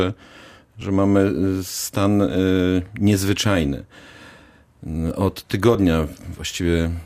że mamy stan niezwyczajny. Od tygodnia, właściwie